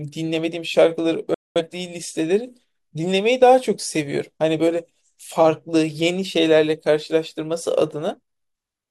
dinlemediğim şarkıları önerdiği listeleri dinlemeyi daha çok seviyorum. Hani böyle farklı yeni şeylerle karşılaştırması adına